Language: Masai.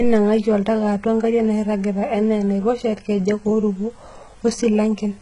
Minang'aki oltaka aatua nkariak nairagita enaa naaiposha, irkejek oruko oo silanken.